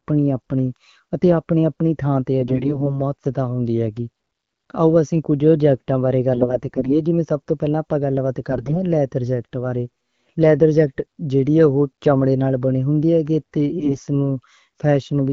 اپنی اپنی تھاں تے ہوندی اے جدوں اوہ موزوں ہوندی اے۔ او اسی کچھ جیکٹاں بارے گَل بات کریں، جدے سب توں پہلا آپا گَل بات کرتے ہاں لیدر جیکٹ بارے؛ لیدر جیکٹ چمڑے نال بنی ہوندی اے، تے ایس نوں فیشن